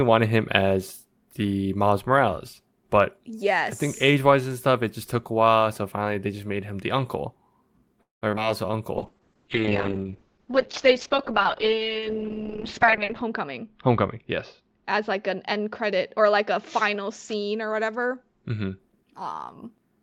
wanted him as the Miles Morales, but yes, I think age wise and stuff, it just took a while. So finally, they just made him the uncle, or Miles' uncle in. Yeah. Which they spoke about in Spider-Man: Homecoming. Homecoming, yes as like an end credit or like a final scene or whatever. Mm-hmm. Um,